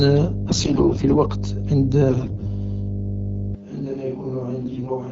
أصل في الوقت عند عندما يكون عندي موعد